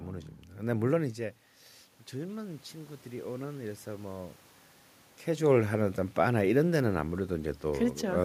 무너집니다. 근데 물론 이제 젊은 친구들이 오는 이래서 뭐 캐주얼 하는 어떤 바나 이런 데는 아무래도 이제 또 그렇죠. 어,